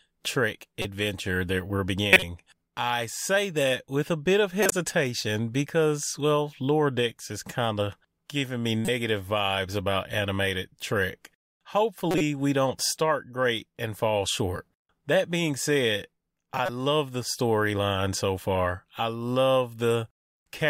Trek adventure that we're beginning. I say that with a bit of hesitation because, well, Lower Decks is kind of giving me negative vibes about animated Trek. Hopefully, we don't start great and fall short. That being said, I love the storyline so far. I love the